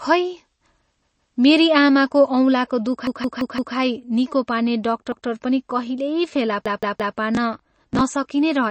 खै मेरी आमाको औँलाको दुखाइ निको पार्ने डाक्टर पनि कहिल्यै फेला पार्न नसकिने